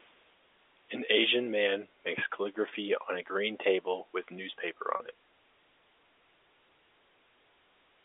An Asian man makes calligraphy on a green table with newspaper on it.